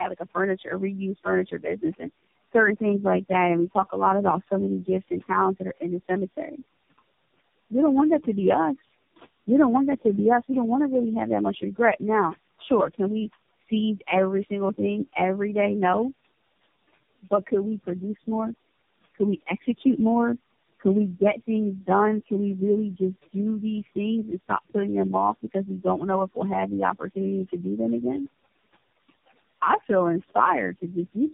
had like a furniture a reused furniture business and certain things like that and we talk a lot about so many gifts and talents that are in the cemetery we don't want that to be us we don't want that to be us. We don't want to really have that much regret. Now, sure, can we seize every single thing every day? No, but could we produce more? Could we execute more? Could we get things done? Could we really just do these things and stop putting them off because we don't know if we'll have the opportunity to do them again? I feel inspired to just do